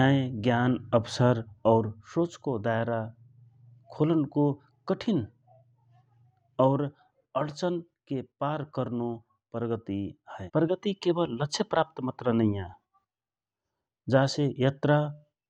न्याय, ज्ञान अवसर और सोचको दयरा खोलनको कठिन और अडचन के पार करनो प्रगति हए । प्रगति केवल लक्षय प्राप्त मात्र नइया जासे यात्रा